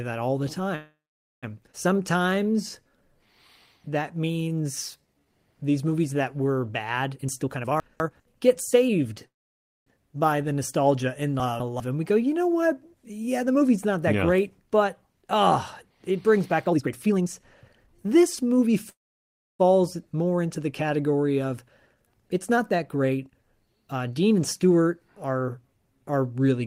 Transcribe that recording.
that all the time. Sometimes that means these movies that were bad and still kind of are get saved by the nostalgia and the love. And we go, you know what? Yeah, the movie's not that yeah. great, but ah, it brings back all these great feelings. This movie falls more into the category of it's not that great. Uh, Dean and Stewart are are really